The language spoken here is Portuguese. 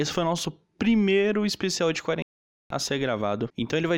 Esse foi o nosso primeiro especial de quarentena a ser gravado. Então ele vai